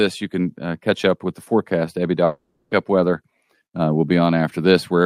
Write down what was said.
this, you can uh, catch up with the forecast, Abby Dyer's up weather, uh, will be on after this, wherever